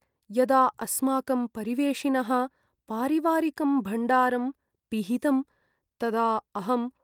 यदा अस्माकं परिवेशिनः पारिवारिकं भण्डारं पिहितं तदा अहम्